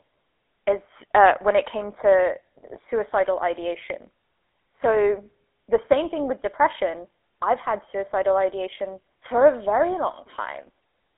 is uh, when it came to suicidal ideation. So the same thing with depression, I've had suicidal ideation for a very long time.